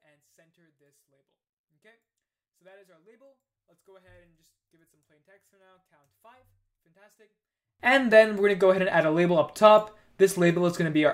and center this label. Okay, so that is our label. Let's go ahead and just give it some plain text for now. Count five. Fantastic. And then we're going to go ahead and add a label up top. This label is going to be our